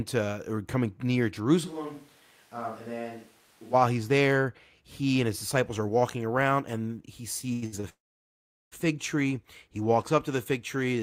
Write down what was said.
into or coming near Jerusalem, um, and then while he's there, he and his disciples are walking around and he sees a fig tree. He walks up to the fig tree.